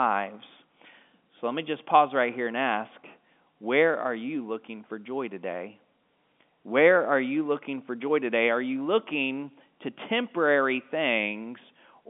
lives. So let me just pause right here and ask where are you looking for joy today? Where are you looking for joy today? Are you looking to temporary things?